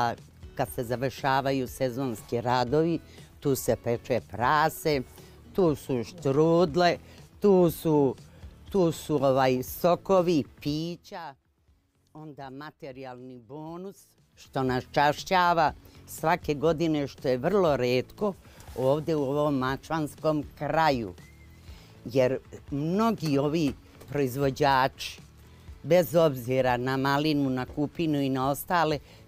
kad se završavaju sezonski radovi, tu se peče prase, tu su štrudle, tu su, tu su ovaj, sokovi, pića, onda materijalni bonus što nas čašćava svake godine što je vrlo redko ovdje u ovom mačvanskom kraju. Jer mnogi ovi proizvođači, bez obzira na malinu, na kupinu i na ostale,